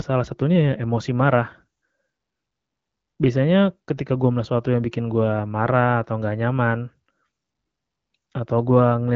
salah satunya ya emosi marah. Biasanya ketika gue melihat sesuatu yang bikin gue marah atau nggak nyaman, atau gue